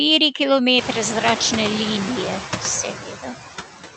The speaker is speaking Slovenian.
Štiri kilometre zračne linije, seveda.